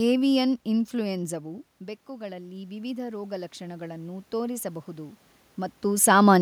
avian ಇನ್ಫ್ಲುಯೆನ್ಸವು ಬೆಕ್ಕುಗಳಲ್ಲಿ ವಿವಿಧ ರೋಗಲಕ್ಷಣಗಳನ್ನು ತೋರಿಸಬಹುದು ಮತ್ತು